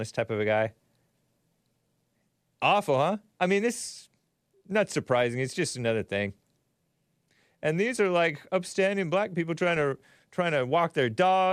type of a guy. Awful, huh? I mean, this not surprising. It's just another thing. And these are like upstanding black people trying to trying to walk their dogs.